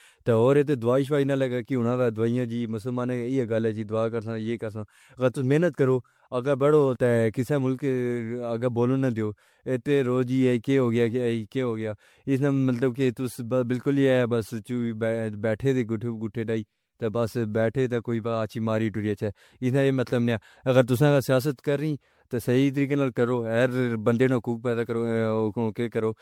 تاں اور دُعاہِش نہ لے کر کہ اُنہوں نے دوائیاں جی۔ مسلمان ہی ہے۔ گالی دعا کرتا ہے۔ ایہ محنت کرو۔ اگر او کِسے مُلک دا بولنا نہیں ہو۔ روزی دے ہو گیا۔ کے ہو گیا اِس مطلب کے تاں بالکل ہی بس بیٹھے دیکھو۔ گُٹھے دائی تاں بس بیٹھے سن۔ کوئی وی اچھی مری تاں ایہ مطلب نہیں ہے۔ اگر تُساں سیاست کرں تاں صحیح طریقے نال کرو۔ ہر بندے نے خوب پیدا کرو۔ اوکے کرو۔